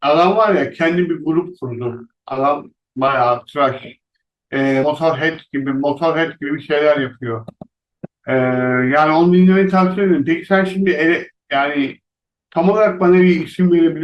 adam var ya kendi bir grup kurdu. Adam bayağı Thrash, e, Motorhead gibi Motorhead gibi bir şeyler yapıyor. E, yani onu dinlemeyi tavsiye ederim. Peki sen şimdi ele, yani Tam olarak bana bir isim verebiliyor